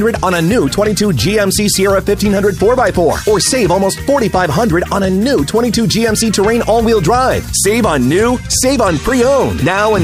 on a new 22 GMC Sierra 1500 4x4 or save almost $4,500 on a new 22 GMC Terrain all-wheel drive. Save on new, save on pre-owned now